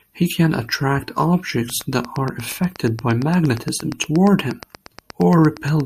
He can attract objects that are affected by magnetism toward him or repel